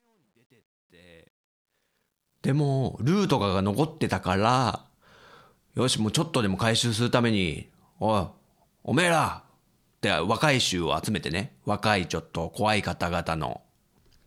ように出てって、でもルーとかが残ってたから、よし、もうちょっとでも回収するために、おい、おめえらって若い衆を集めてね、若いちょっと怖い方々の。